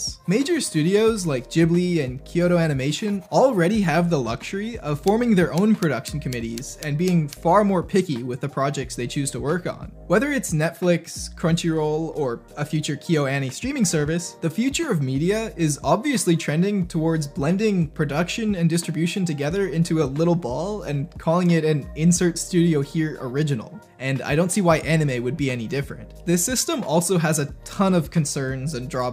Major studios like Ghibli and Kyoto Animation already have the luxury of forming their own production committees and being far more picky with the projects they choose to work on. Whether it's Netflix, Crunchyroll, or a future KyoAni streaming service, the future of media is obviously trending towards blending production and distribution together into a little ball and calling it an insert studio here original, and I don't see why anime would be any different. This system also has a ton of concerns and